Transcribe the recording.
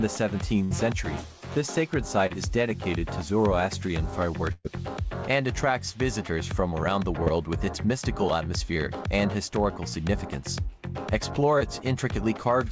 the 17th century, this sacred site is dedicated to Zoroastrian fire worship and attracts visitors from around the world with its mystical atmosphere and historical significance. Explore its intricately carved